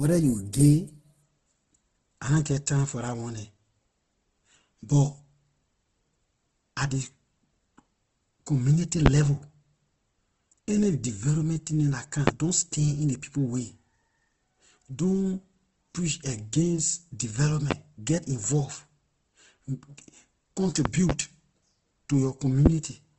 whether you gay I nah geh time for dah one dem buh at ley community level any development tin dem dah come don't stand in ley people way don't preach against development get involve contribute to yor community